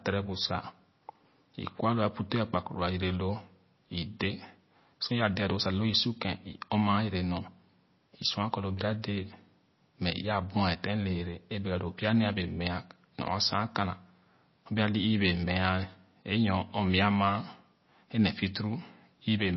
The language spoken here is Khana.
tere bu sa i kwa lu a a puteh akparkpuru ay yere loo i dee’ sor ye dè doo wo sa loo su kèn i ɔɔ maa yere nyo i sya kɔ lo bira dɛɛ mɛ i yaa buɛfen lɛɛlɛ a bɛga doo pya nee a bee meah nor a san kana bee ali i bee meah nor ɔɔ nia maa ē ne fiit’uro ibee